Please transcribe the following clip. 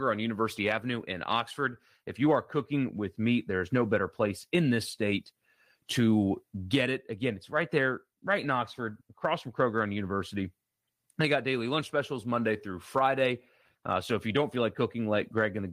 on University Avenue in Oxford. If you are cooking with meat, there's no better place in this state to get it. Again, it's right there, right in Oxford, across from Kroger on University. They got daily lunch specials Monday through Friday. Uh, so if you don't feel like cooking, let Greg and the